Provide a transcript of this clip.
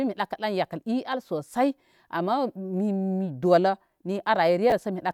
me dəkə dən yakəl i al sosai ama mi mi dolə ni ar ayre